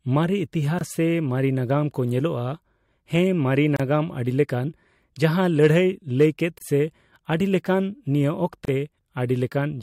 ᱢᱟᱨᱤ, ᱤᱛᱤᱦᱟᱸᱥ ᱥᱮ ᱢᱟᱨᱤ ᱱᱟᱜᱟᱢ ᱠᱚ ᱧᱟᱢᱚᱜᱼᱟ᱾ ᱦᱮᱸ ᱢᱟᱨᱤ ᱱᱟᱜᱟᱢ ᱟᱰᱤᱞᱮᱠᱟᱱ ᱡᱟᱦᱟᱸ ᱞᱟᱹᱲᱦᱟᱹᱭ ᱞᱟᱹᱭ ᱠᱮᱫ ᱥᱮ ᱟᱰᱤᱞᱮᱠᱟᱱ ᱱᱤᱭᱟᱹ ᱚᱠᱛᱮ, ᱟᱰᱤᱞᱮᱠᱟᱱ